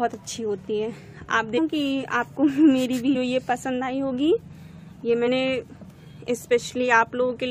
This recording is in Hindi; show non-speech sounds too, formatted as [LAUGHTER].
बहुत अच्छी होती है आप हूँ कि आपको [LAUGHS] मेरी वीडियो ये पसंद आई होगी ये मैंने स्पेशली आप लोगों के